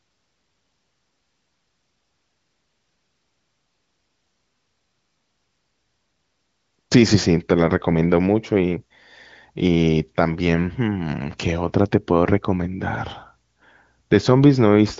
Sí, sí, sí, te la recomiendo mucho y, y también, hmm, ¿qué otra te puedo recomendar? De zombies no he visto